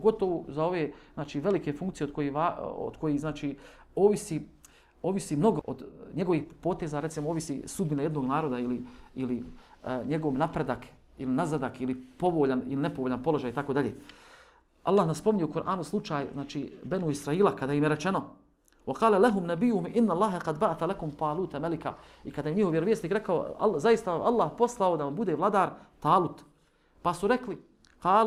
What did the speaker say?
pogotovo za ove znači, velike funkcije od koji, od koji znači, ovisi, ovisi mnogo, od eh, njegovih poteza, recimo, ovisi sudbina jednog naroda ili, ili e, njegov napredak ili nazadak ili povoljan ili nepovoljan položaj i tako dalje. Allah nas pomnio u Koranu slučaj, znači, Benu Israila, kada im je rečeno, وقال لهم نبيهم ان الله قد بعث لكم طالوت ملكا i kada im rekao Allah, zaista Allah poslao da bude vladar Talut pa su rekli قالوا